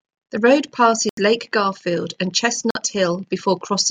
The road passes Lake Garfield and Chestnut Hill before crossing